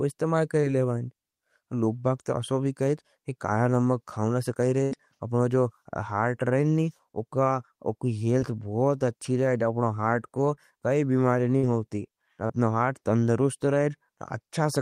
इस्तमाल करी लेवाँगा। लोगबाखत असो भी कही रहें, कालो नमक खाओने से कही रहें। अपना हार्ट रहें नहीं, उका एल्थ बहुत अच्छी रहें। अपना हार्ट को काई बिमारे नहीं होती। अपना हार्ट तन्दरूस रहें अच्छा से